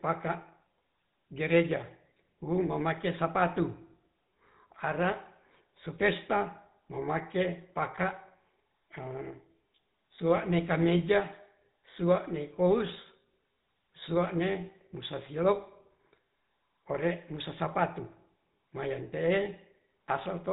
paka gereja hungmamake sapatu, ara sepesta mamake pak suwane kameja, suwane kous, suwane musasilop ore musa sapatu mayentee aselto